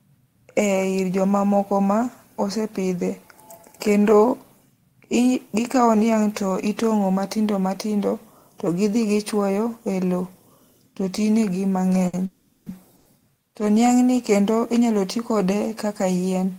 ei joma moko ma osepidhe, kendo i gikawo niang' to itongó matindo matindo to gidhi gichwoyo e lowo, to ti negi mangény. Ti niang'ni kendo inyalo ti kode kaka yien.